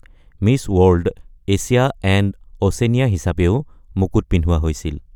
"Miss World - Asia and Oceania" হিচাপেও মুকুট পিন্ধোৱা হৈছিল।